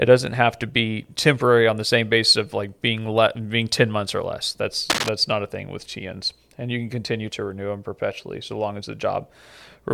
it doesn't have to be temporary on the same basis of like being le- being ten months or less. That's that's not a thing with TNs, and you can continue to renew them perpetually so long as the job